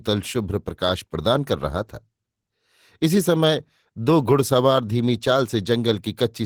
शीतल शुभ्र प्रकाश प्रदान कर रहा था इसी समय दो घुड़सवार धीमी चाल से जंगल की कच्ची